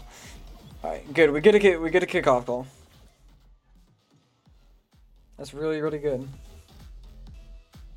Alright, good. We get a kick we get a kickoff goal. That's really, really good.